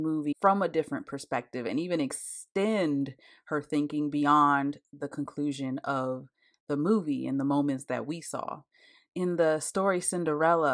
movie from a different perspective and even extend her thinking beyond the conclusion of the movie and the moments that we saw. In the story Cinderella,